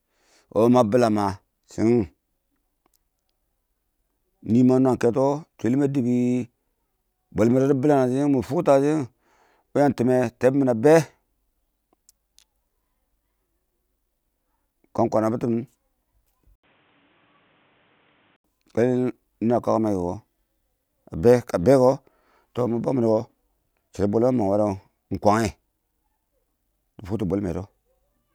wɔ ma bilamma shɪn iɪng nɪ ma nwam kɛtɔ shwali ma dɔbbi wɪɪn bwɛlmɛ dɪ bɪlang ma shiram ma shii wɔ yang time tɛɛbʊn mɪn a bɛ i kang kwana bʊttʊ mɪn kɪma nɪ a kaka ma kɛ kɔ a bɛ kə bɛ kɔ tɔ ma bang mɪne kɛ shidɔ bwɛlme a mang warɛ wɛ iɪng kwange tɔ mɪ fʊktɔ bwelme dɔ.